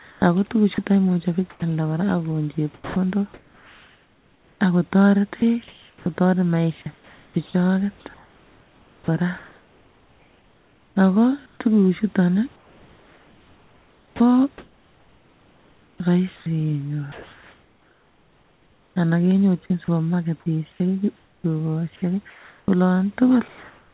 ago tuguk chuton komuche bikealda koraa kokon chepkondok ago toretech ,ago toret maisha chechoket koraa ago tuguk chuton ko rahisi kenyor anan kenyorchin supamaketishek, tukoshek oloon tugul.